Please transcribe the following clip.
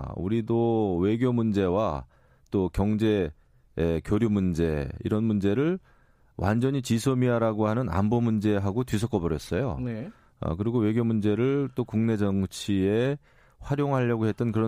우리도 외교 문제와 또 경제 예, 교류 문제 이런 문제를 완전히 지소미아라고 하는 안보 문제하고 뒤섞어 버렸어요. 네. 아, 그리고 외교 문제를 또 국내 정치에 활용하려고 했던 그런